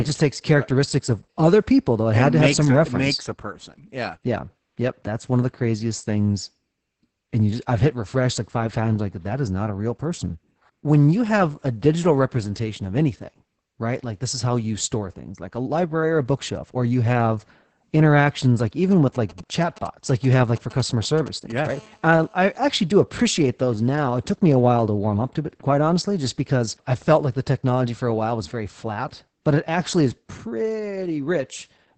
it just takes characteristics of other people, though. It and had to have some a, reference. Makes a person. Yeah. Yeah. Yep. That's one of the craziest things. And you just, I've hit refresh like five times. Like that is not a real person. When you have a digital representation of anything, right? Like this is how you store things, like a library or a bookshelf, or you have interactions like even with like chatbots like you have like for customer service things yeah. right i actually do appreciate those now it took me a while to warm up to it quite honestly just because i felt like the technology for a while was very flat but it actually is pretty rich